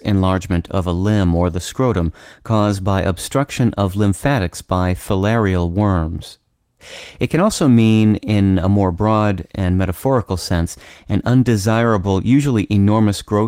enlargement of a limb or the scrotum caused by obstruction of lymphatics by filarial worms. It can also mean, in a more broad and metaphorical sense, an undesirable, usually enormous growth,